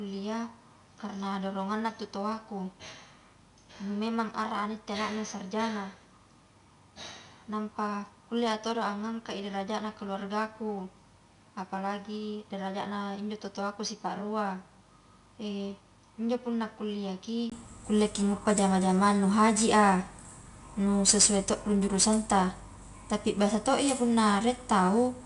akkuliah, karna doronganna totoaku, nu memang arra a nitte anakna sarjana, nampa kulle todo ngangkai derajatna injo to toaku sipa rua, injo punna kuliahki kulleki nguppa jama-jamang nu haji a, nu sesuai to njo jurusanta, tapi biasa to iya punna rie tau